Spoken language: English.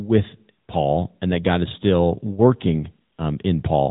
with Paul and that God is still working um, in Paul.